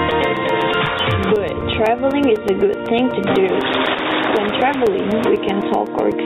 But traveling is a good thing to do. When traveling, we can talk or